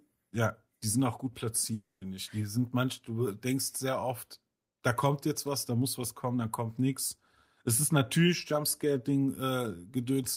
ja, die sind auch gut platziert, finde ich. Die sind manch, du denkst sehr oft, da kommt jetzt was, da muss was kommen, dann kommt nichts. Es ist natürlich Jumpscare-Ding äh, gedöns